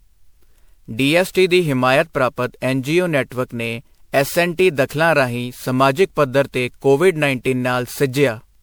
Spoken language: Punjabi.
ਡੀਐੱਸਟੀ ਦੀ ਹਮਾਇਤ ਪ੍ਰਾਪਤ ਐੱਨਜੀਓ ਨੈੱਟਵਰਕ ਨੇ ਐੱਸਐਂਡਟੀ ਦਖ਼ਲਾਂ ਰਾਹੀਂ ਸਮਾਜਿਕ ਪੱਧਰ ਤੇ ਕੋਵਿਡ ਨਾਇੰਟੀਨ ਨਾਲ ਸਿੱਝਿਆ।